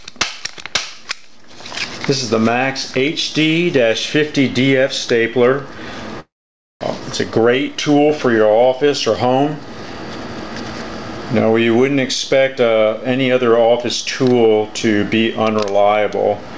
This is the Max HD-50DF stapler. Uh, it's a great tool for your office or home. No, you wouldn't expect uh, any other office tool to be unreliable.